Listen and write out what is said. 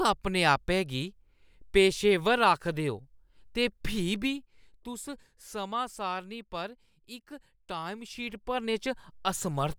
अपने-आपै गी पेशेवर आखदे ओ ते फ्ही बी तुस समां-सारणी पर इक टाइमशीट भरने च असमर्थ